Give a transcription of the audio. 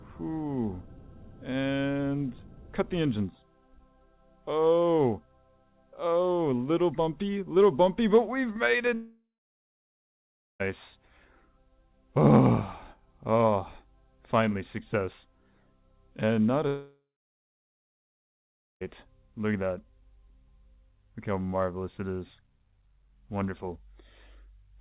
Whoo. And cut the engines. Oh. Oh, little bumpy, little bumpy, but we've made it! nice. Oh, oh. Finally, success. And not a sight. Look at that. Look how marvelous it is. Wonderful.